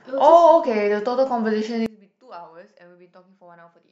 oh okay the total conversation is been two hours and we've been talking for an hour forty